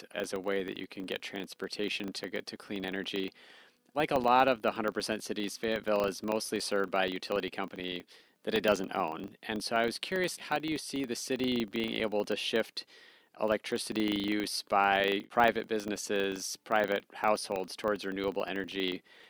as a way that you can get transportation to get to clean energy. Like a lot of the 100% cities, Fayetteville is mostly served by a utility company that it doesn't own. And so I was curious, how do you see the city being able to shift electricity use by private businesses, private households towards renewable energy.